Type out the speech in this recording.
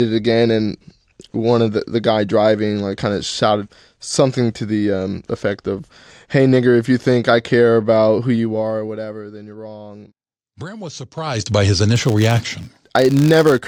did it again. And one of the, the guy driving like kind of shouted something to the um, effect of, "Hey nigger, if you think I care about who you are or whatever, then you're wrong." Bram was surprised by his initial reaction. It never